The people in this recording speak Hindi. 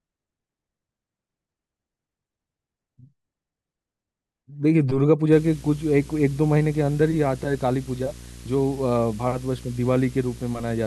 देखिए दुर्गा पूजा के कुछ एक एक दो महीने के अंदर ही आता है काली पूजा जो अ, भारतवर्ष में दिवाली के रूप में मनाया